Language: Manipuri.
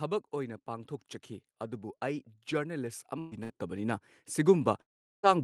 ꯊꯕꯛ ꯑꯣꯏꯅ ꯄꯥꯡꯊꯣꯛꯆꯈꯤ ꯑꯗꯨꯕꯨ ꯑꯩ ꯖꯔꯅꯦꯂꯤꯁ ꯑꯃꯗꯤ ꯅꯠꯇꯕꯅꯤꯅ ꯁꯤꯒꯨꯝꯕ ꯑꯁꯥꯡꯕ